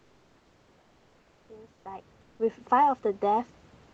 eight patients have since died with five of the deaths